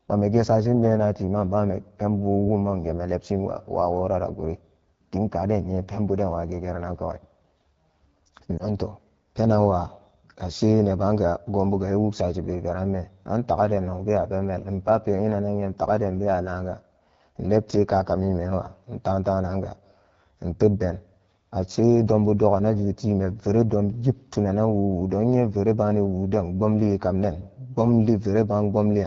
mami egesa shina benma nbame penbu wugu nge lebsin wa wora ra guri dimkaden nnye penburan wa ge geranan kawai nnoon toh penanwa ase nebaanga iwugsashi be veranbeen taga den nong bewa penme ape nyinanan nyam tag a den nbewa laan ga nlebte kaka mi men wa ntaan taananga ntebben ashe don bu do a na ju time veredon yib tunanan zuu wadon to nye vere baanni wu wu den pbomli ri kam den pbomli vere baan pboliran.